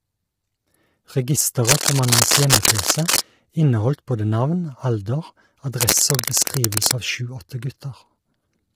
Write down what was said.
Registeret på mannens hjemme-pc inneholdt både navn, alder, adresse og beskrivelse av sju-åtte gutter.